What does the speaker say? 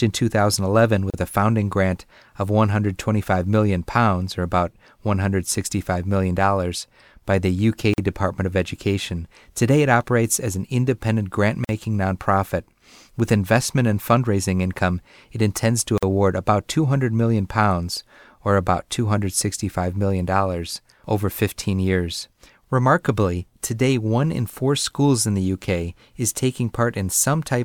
in 2011 with a founding grant of 125 million pounds or about 165 million dollars by the UK Department of Education. Today it operates as an independent grant-making nonprofit. With investment and fundraising income, it intends to award about 200 million pounds or about $265 million over 15 years. Remarkably, Today, one in four schools in the UK is taking part in some type